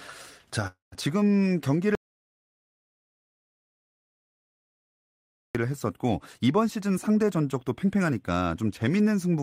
자, 지금 경기를 경기를 했었고 이번 시즌 상대 전적도 팽팽하니까 좀 재밌는 승부가